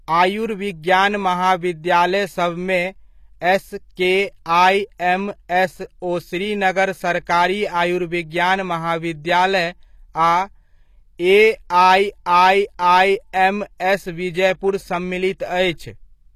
आयुर्विज्ञान महाविद्यालय सबमे एस.के.आइ.एम.एस ओ श्रीनगर सरकारी आयुर्विज्ञान महाविद्यालय आ ए.आइ.आइ.आइ.एम.एस. विजयपुर सम्मिलित अछि।